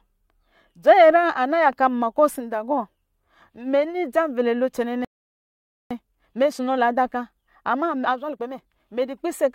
dza nyɛ nyra ana yaka mma kɔ ɔsɔ nda kɔ imɛ nini dzavɛla ko canɛ ama lada cka ama azwe lukpɛ in mɛ dɔ pisɛ